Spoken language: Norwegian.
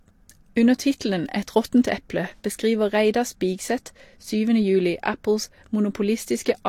Under tittelen "Et råttent eple" beskriver Reidar Spigseth 7. juli Apples monopolistiske